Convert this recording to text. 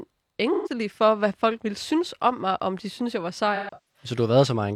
ængstelig for, hvad folk ville synes om mig, om de synes, jeg var sej. Og... Så du har været så meget